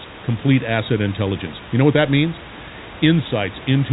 complete asset intelligence. You know what that means? Insights into